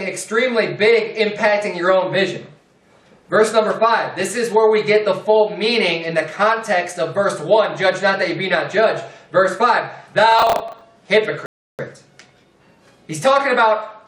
extremely big impacting your own vision? Verse number five, this is where we get the full meaning in the context of verse one judge not that you be not judged. Verse 5, thou hypocrite. He's talking about